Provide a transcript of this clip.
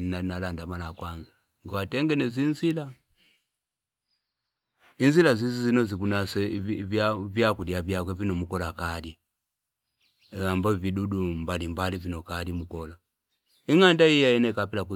vino inalanda imala kwanza ngi watengenezya inzila inzila zizi azino zikanasa ivyokulya vyake vino umukola akalya amabao ividudu mabalimbali vino umukola akalya ing'onda iya yene akapela